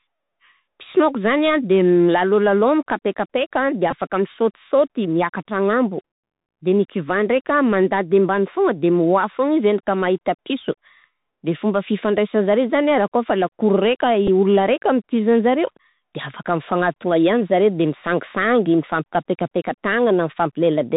piso manko zany an de milalolôlalao, mikapekapeka, de afaka misôtisôty miakatra agnambo, de ny kivà ndraika mandady ambany foana de miwa foana izy endrika mahita piso, de fomba fifandraisanjareo zany an, raha kôfa lakoro raika, i olona raika mitiza anjareo de afaka mifagnatogna ihany zareo de misangisangy, mifampikapekapeka tàgnana de mifampilela-dela-draza.